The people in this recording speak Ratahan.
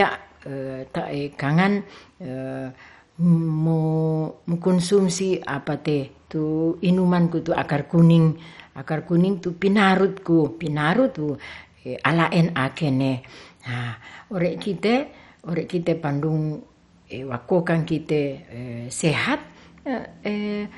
ya' kangan mu kunsumsi tu inuman itu tu akar kuning, akar kuning tu pinarutku, pinarut wu alaen akene ore' kite, ore' kite pandung wakokang kite sehat